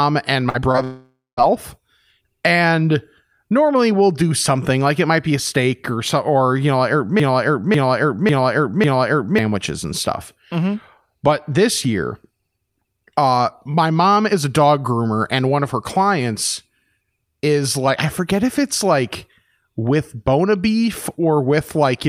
and my brothers myself. And normally we'll do something like it might be a steak or so or you know or maybe sandwiches and stuff mm-hmm. but this year uh my mom is a dog groomer and one of her clients is like i forget if it's like with bona beef or with like you